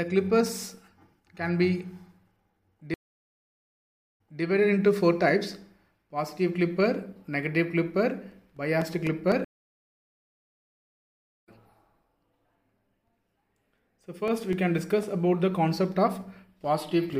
clippers can be divided into four types positive clipper, negative clipper, biased clipper So first we can discuss about the concept of positive